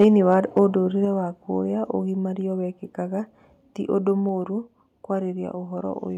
Thĩini wa ũndũre wa kũrĩa ũgimario wekekaga ti ũndũ mũru kũarĩrĩa ũhoro ũyũ